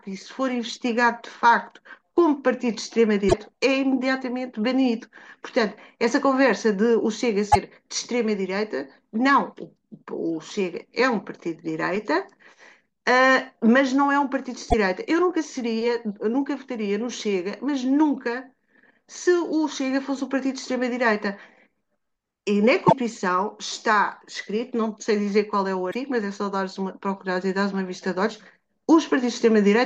e se for investigado de facto como partido de extrema-direita, é imediatamente banido. Portanto, essa conversa de o Chega ser de extrema-direita, não. O, Chega é um partido de direita, uh, mas não é um partido de extrema-direita. Eu nunca seria, nunca votaria no Chega, mas nunca se o Chega fosse um partido de extrema-direita. E na Constituição está escrito, não sei dizer qual é o artigo, mas é só dares uma, procurares e dares uma vista de olhos, os partidos de extrema-direita